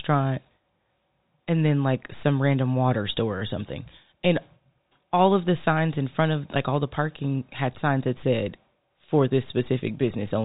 restaurant, and then like some random water store or something. And all of the signs in front of like all the parking had signs that said for this specific business